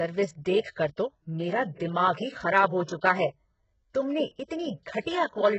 service देखकर तो मेरा दिमाग ही खराब हो चुका है, तुमने इतनी घटिया क्वालिटी